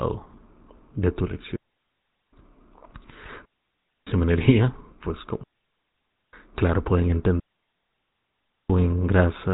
de tu elección. muchísima energía, pues como claro pueden entender en grasas